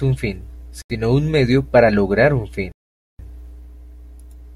un fin, sino un medio para lograr un fin.